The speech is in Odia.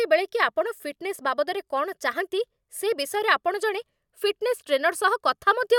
କି ଆପଣ ଫିଟ୍‌ନେସ୍ ବାବଦରେ କ'ଣ ଚାହାଁନ୍ତି, ସେ ବିଷୟରେ ଆପଣ ଜଣେ ଫିଟ୍ନେସ୍ ଟ୍ରେନର୍ ସହ କଥା ମଧ୍ୟ